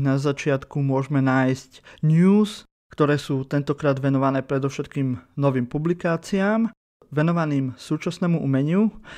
na začiatku môžeme nájsť news, ktoré sú tentokrát venované predovšetkým novým publikáciám venovaným súčasnému umeniu